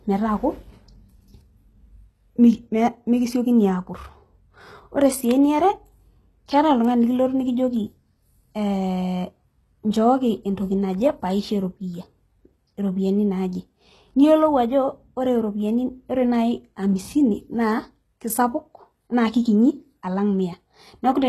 metaaku mikisiokini aapur , ore sii eniare keetae oltung'ani likijoki nchooki entoki naje pee aisho eropiyiani naaje niyiolou ajo niyiolou ajo ore amisini naa kikinyi alang' miya neeku